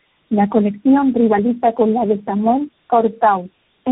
La colección rivaliza con la de Samuel Courtauld en